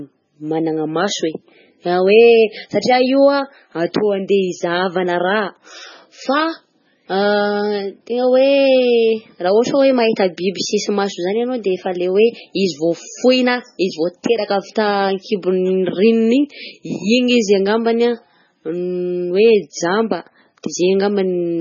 managna maso e na hoe satria io atao andeha izahavana raha fa tegna hoe raha ohatra hoe mahita biby sisy maso zany anao de efa le hoe izy vao foy na izy vao teraka avy tan-kibon'ny regniny igny igny izy angambany no hoe jamba de zegny angambany ny